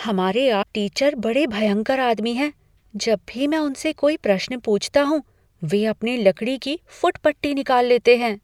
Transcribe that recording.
हमारे art teacher बड़े भयंकर आदमी हैं। जब भी मैं उससे कोई प्रश्न पूछता हूं, वे अपनी लकड़ी की फुट पट्टी निकाल लेते हैं।